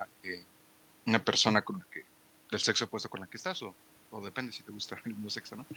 eh, una persona con la que, del sexo opuesto con la que estás, o, o depende si te gusta el mismo sexo, ¿no?